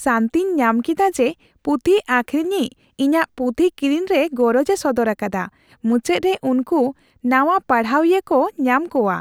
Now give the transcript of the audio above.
ᱥᱟᱹᱱᱛᱤᱧ ᱧᱟᱢ ᱠᱮᱫᱟ ᱡᱮ ᱯᱩᱛᱷᱤ ᱟᱠᱷᱨᱤᱧᱤᱡ ᱤᱧᱟᱹᱜ ᱯᱩᱛᱷᱤ ᱠᱤᱨᱤᱧ ᱨᱮ ᱜᱚᱨᱚᱡᱽ ᱮ ᱥᱚᱫᱚᱨ ᱟᱠᱟᱫᱟ ᱾ ᱢᱩᱪᱟᱹᱫ ᱨᱮ ᱩᱱᱠᱩ ᱱᱟᱣᱟ ᱯᱟᱲᱦᱟᱣᱤᱭᱟᱹ ᱠᱚ ᱧᱟᱢ ᱠᱚᱣᱟ